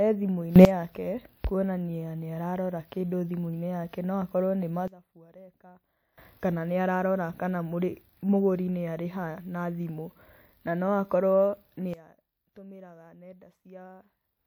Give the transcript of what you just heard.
e thimũ-inĩ yake kuonania nĩ ararora kĩndũ thimũ-inĩ yake no akorwo nĩ mathabu areka, kana nĩ ararora kana mũgũri nĩ arĩha na thimũ na no akorwo nĩ atũmĩraga nenda cia